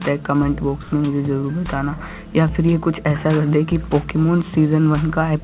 है comment box में मुझे ज़रूर बताना या फिर ये कुछ ऐसा कर दे कि पोकेमोन सीज़न वन का